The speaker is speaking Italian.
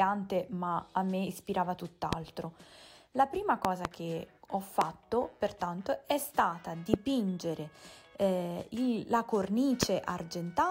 elegante, ma a me ispirava tutt'altro. La prima cosa che ho fatto pertanto è stata dipingere eh, il, la cornice argentata